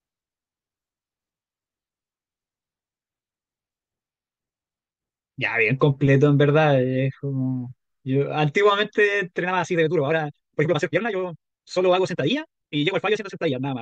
ya bien completo en verdad. Es como. Yo antiguamente entrenaba así de duro. Ahora, por ejemplo, para hacer pierna, yo solo hago sentadilla y llego al fallo haciendo sentadillas, nada más.